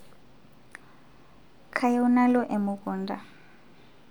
kayieu nalo emukunda